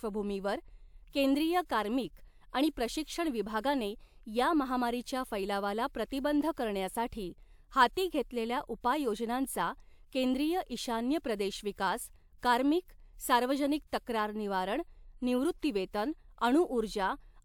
पार्श्वभूमीवर केंद्रीय कार्मिक आणि प्रशिक्षण विभागाने या महामारीच्या फैलावाला प्रतिबंध करण्यासाठी हाती घेतलेल्या उपाययोजनांचा केंद्रीय ईशान्य प्रदेश विकास, कार्मिक, सार्वजनिक तक्रार निवारण, निवृत्तीवेतन, अणुउर्जा